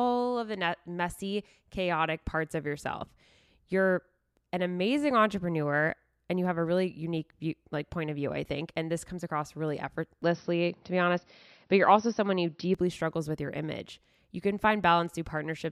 all of the net- messy, chaotic parts of yourself. You're an amazing entrepreneur and you have a really unique view, like point of view, I think, and this comes across really effortlessly to be honest, but you're also someone who deeply struggles with your image. You can find balance through partnerships